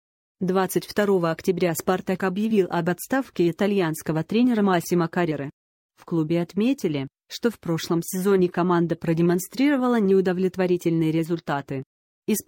22 октября «Спартак» объявил об отставке итальянского тренера Массимо Карьеры. В клубе отметили, что в прошлом сезоне команда продемонстрировала неудовлетворительные результаты.